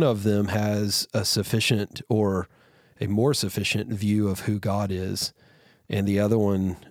of them has a sufficient or a more sufficient view of who God is, and the other one